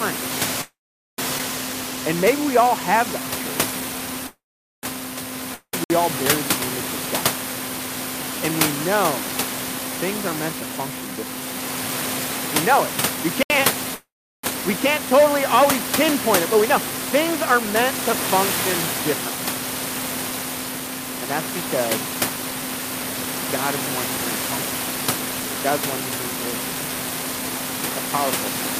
And maybe we all have that, church, we all bear the image of God. And we know things are meant to function differently. We know it. We can't we can't totally always pinpoint it, but we know things are meant to function differently. And that's because God is the one who brings function, God is the one who brings order. That's powerful to me.